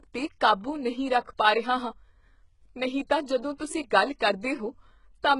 'ਤੇ ਕਾਬੂ ਨਹੀਂ ਰੱਖ ਪਾ ਰਿਹਾ ਹਾਂ, ਨਹੀਂ ਤਾਂ ਜਦੋਂ ਤੁਸੀਂ ਗੱਲ ਕਰਦੇ ਹੋ ਤਾਂ